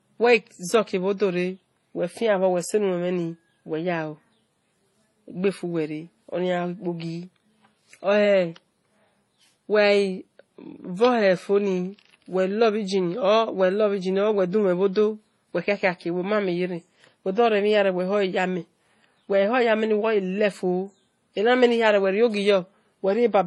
ezieku odore wefno wesinuwemeni weyao afeefuerie onokoqi ohie̱ eweaivohiefon weloiqen or wedomeodu weheheke wemomiyara weduremi varere wehuayami wea huyamina woqalefin amin herere weoqiyo